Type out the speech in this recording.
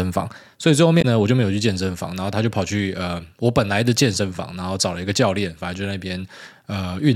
身房。所以最后面呢，我就没有去健身房，然后他就跑去呃，我本来的健身房，然后找了一个教练，反正就那边呃运